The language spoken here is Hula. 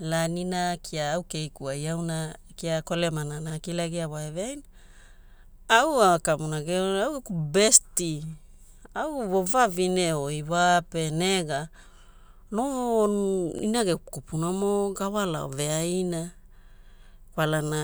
laanina kia au keikuai auna kia kolemana ana kilagia wa eveaina. Au akamurageo au geku besty, au wavavine oi wape nega no inage kopunamo gawalao veaina kwalana